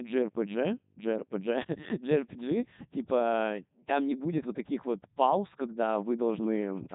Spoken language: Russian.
JRPG, JRPG, JRPG, типа там не будет вот таких вот пауз, когда вы должны